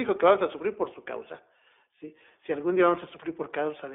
dijo que vamos a sufrir por su causa, ¿sí? si algún día vamos a sufrir por causa de